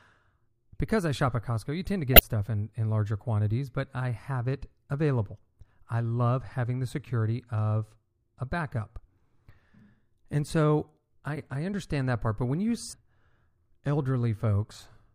Because I shop at Costco, you tend to get stuff in, in larger quantities, but I have it available. I love having the security of a backup. And so I, I understand that part, but when you see elderly folks